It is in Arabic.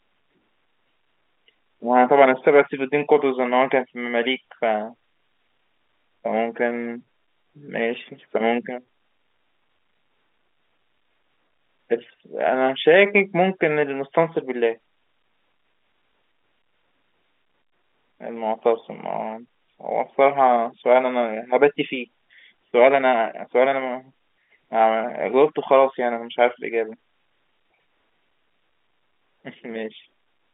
وانا طبعا استبعد سيف الدين قطز ان هو كان في المماليك ف... فممكن ماشي فممكن انا شاكك ممكن المستنصر بالله المعتصم اه هو بصراحة سؤال انا هبت فيه سؤال انا سؤال انا ما... آه، جاوبته خلاص يعني انا مش عارف الاجابة ماشي